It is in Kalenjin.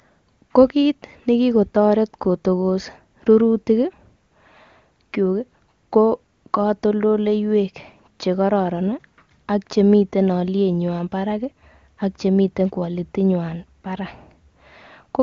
Ko kiit ne kigotoret kotogos rurutikyuk ko katoltoleiywek che kororon ak chemiten olyenywan barak ak cemiten quality nywan barak. Ko